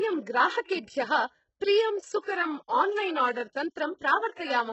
वयं ग्राहकेभ्यः प्रियं सुकरम् आन्लैन् आर्डर् तन्त्रं प्रावर्तयामः।